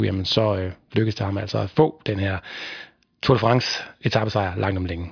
jamen så øh, lykkedes det ham altså at få den her Tour de France etappesejr langt om længe.